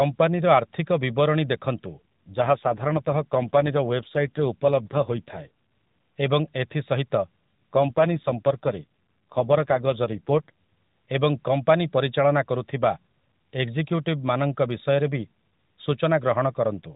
କମ୍ପାନୀର ଆର୍ଥିକ ବିବରଣୀ ଦେଖନ୍ତୁ, ଯାହା ସାଧାରଣତଃ କମ୍ପାନୀର ୱେବ୍‌ସାଇଟ୍‌ରେ ଉପଲବ୍ଧ ହୋଇଥାଏ, ଏବଂ ଏଥି ସହିତ କମ୍ପାନୀ ସମ୍ପର୍କରେ ଖବରକାଗଜ ରିପୋର୍ଟ ଏବଂ କମ୍ପାନୀ ପରିଚାଳନା କରୁଥିବା ଏକ୍‌ଜିକ୍ୟୁଟିଭ୍‌ମାନଙ୍କ ବିଷୟରେ ବି ସୂଚନା ଗ୍ରହଣ କରନ୍ତୁ ।